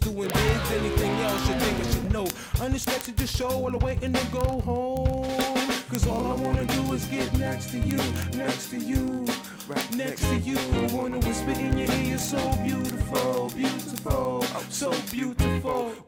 doing bids, anything else you think I should know. Unexpected to show all the way and then go home. Cause all I wanna do is get next to you, next to you right next, to you. The one who whispered in your ear, You're so beautiful, beautiful, so beautiful.